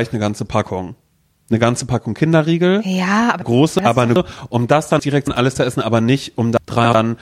eine ganze Packung eine ganze Packung Kinderriegel. Ja, aber, das aber eine große, um das dann alles direkt zu essen, aber nicht um dann drei,